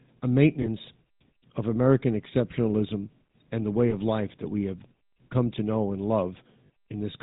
a maintenance of American exceptionalism and the way of life that we have come to know and love in this